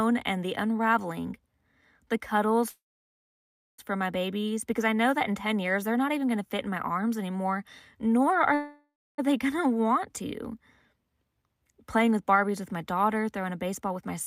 and the unraveling the cuddles for my babies because I know that in 10 years they're not even going to fit in my arms anymore, nor are they going to want to. Playing with Barbies with my daughter, throwing a baseball with my